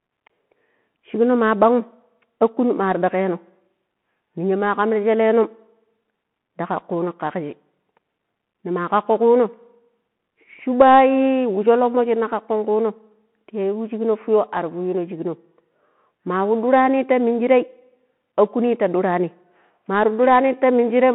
﻿shigon ma bann dakujugum ma radkeno ninya ma kam ti shelenom da kak kunno kakshi nima kak kuno shuɓa wu sholonmo shina kakon kuno ta ibu shigno fuyyo ar fuyino shignom mawu ɗurani ti mingire akuni ta ɗurani mar ɗuranim ti mijiren